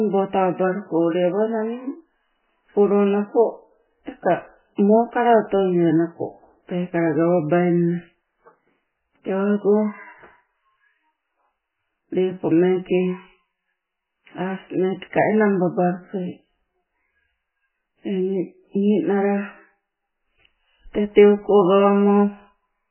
botawabaluko ule awananing akolo napo teka mokala otoie napo peekala gawabainna, tewago lepo meeke asi meekeka enang babalupe. Eng ninala tee teuko gawamo